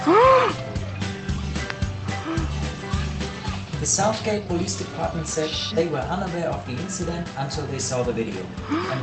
The South Gate Police Department said they were unaware of the incident until they saw the video, and